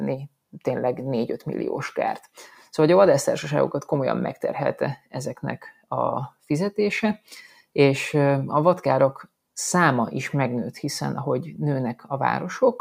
szeretni tényleg 4-5 milliós kárt. Szóval a vadásztársaságokat komolyan megterhelte ezeknek a fizetése, és a vadkárok száma is megnőtt, hiszen ahogy nőnek a városok,